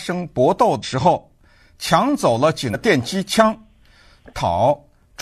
生搏斗时候，抢走了警电击枪，跑，